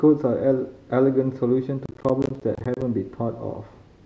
codes are elegant solution to problems that haven't been thought of